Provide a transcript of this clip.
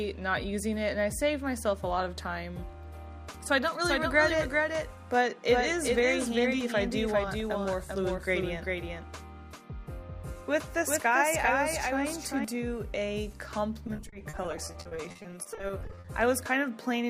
not using it, and I saved myself a lot of time. So I don't really regret it, but it is very handy if I do want a more fluid gradient. With the sky, I was trying to do a complementary color situation. So I was kind of planning